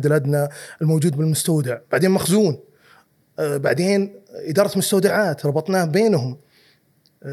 الادنى الموجود بالمستودع بعدين مخزون آه، بعدين اداره مستودعات ربطناه بينهم